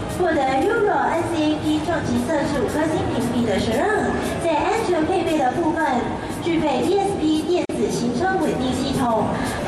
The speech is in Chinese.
获得 Euro NCAP 撞击测试五颗星评比的 s c 在安全配备的部分，具备 ESP 电子行车稳定系统，